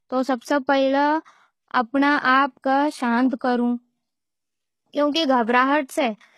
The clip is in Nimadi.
तो सबसे पहले आपणे आप ने शांत करूँ, क्यूंकि घबराहट सै